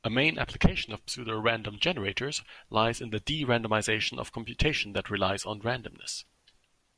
A main application of pseudorandom generators lies in the de-randomization of computation that relies on randomness.